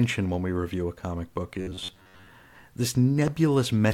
mention when we review a comic book is this nebulous